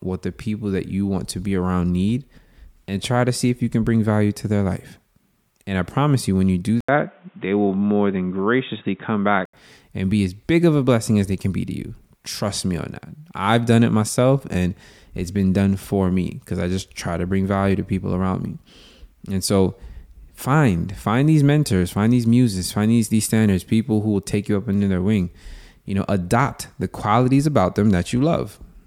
what the people that you want to be around need and try to see if you can bring value to their life. And I promise you, when you do that, they will more than graciously come back and be as big of a blessing as they can be to you. Trust me on that. I've done it myself and it's been done for me because I just try to bring value to people around me. And so, find find these mentors find these muses find these these standards people who will take you up under their wing you know adopt the qualities about them that you love